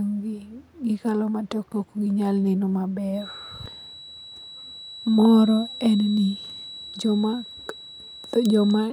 wang'gi. Gikalo matek kok ginyal neno maber. Moro en ni joma